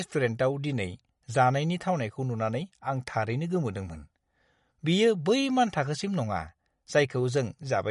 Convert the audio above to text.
रेस्टुरेन्टाव दिनै जानायनि थावनायखौ नुनानै आं थारैनो गोमोदोंमोन। बेयो बै मानथाखोसिम नङा, जायखौ जों जाबाय